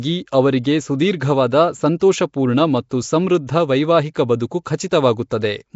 ಅವರಿಗೆ ಸುದೀರ್ಘವಾದ, ಸಂತೋಷಪೂರ್ಣ ಮತ್ತು ಸಮೃದ್ಧ ವೈವಾಹಿಕ ಬದುಕು ಖಚಿತವಾಗುತ್ತದೆ